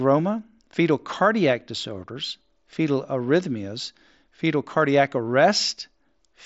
hygroma, fetal cardiac disorders, fetal arrhythmias, fetal cardiac arrest,